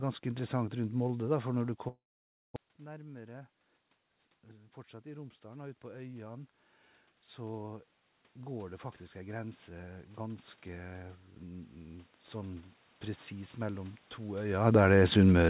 ganske interessant rundt Molde, da, for når du kommer nærmere s esv fortsatt i Romsdalen og utpå øyene, så går det faktisk ei grense ganske v n nd sånn presis mellom to øyer, der det er Sunnmøre